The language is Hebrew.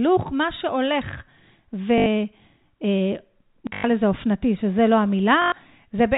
הילוך, מה שהולך ונקרא לזה אופנתי, שזה לא המילה, זה